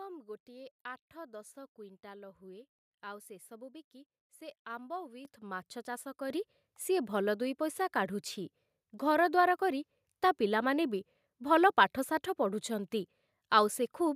ଗୋଟିଏ ଆଠ ଦଶ କୁଇଣ୍ଟାଲ ହୁଏ, ଆଉ ସେସବୁ ବିକି ସେ ଆମ୍ବ ଉଇଥ୍ ମାଛ ଚାଷ କରି ସିଏ ଭଲ ଦୁଇ ପଇସା କାଢ଼ୁଛି ଘରଦ୍ୱାର କରି ତା' ପିଲାମାନେ ବି ଭଲ ପାଠଶାଠ ପଢ଼ୁଛନ୍ତି ଆଉ ସେ ଖୁବ୍